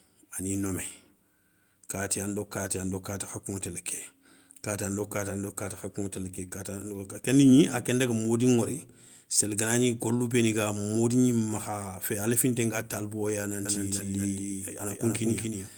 ani nommé, kati ando kati ando kati khakouŋa télé ké, kati ando kati ando kati khakouŋa télé ké, kati ando ka kenda gni aké ndaga mody ŋori, séli ganagni golou nga mody gnimé makha a léfinté ga taliboya nanti inali, a na kounkiniya,